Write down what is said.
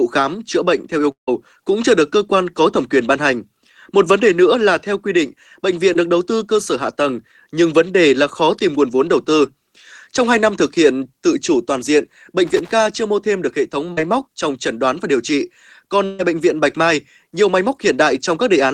khám, chữa bệnh theo yêu cầu cũng chưa được cơ quan có thẩm quyền ban hành. Một vấn đề nữa là theo quy định, bệnh viện được đầu tư cơ sở hạ tầng, nhưng vấn đề là khó tìm nguồn vốn đầu tư. Trong 2 năm thực hiện tự chủ toàn diện, bệnh viện ca chưa mua thêm được hệ thống máy móc trong chẩn đoán và điều trị. Còn tại bệnh viện Bạch Mai, nhiều máy móc hiện đại trong các đề án